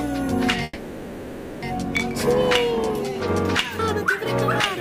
Ciao.